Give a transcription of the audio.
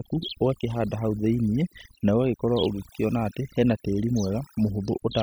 ciaku ũgakĩhanda haũ thĩinĩ na ũgagĩkorwo ũgĩkiona atĩ hena tĩri mwega mũhũthũ